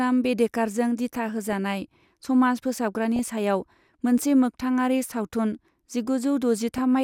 बेडेकारजों दिथा होजानाय समाज फोसाबग्रानि सायाव मोनसे मोख्थाङारि सावथुन जिगुजौ द'जिथाम